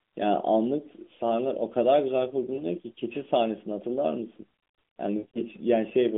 yani anlık sahneler o kadar güzel kurgulanıyor ki keçi sahnesini hatırlar mısın? Yani keçi yani şey